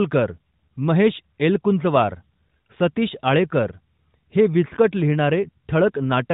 खानोलकर, महेश एलकुंचवार, सतीश आळेकर हे विचकट लिहिणारे ठळक नाटककार